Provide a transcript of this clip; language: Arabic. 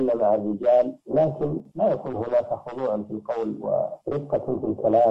مع الرجال الحال لكن لا يكون هناك خضوع في القول ورقة في الكلام